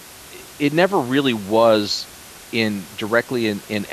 it never really was in directly in in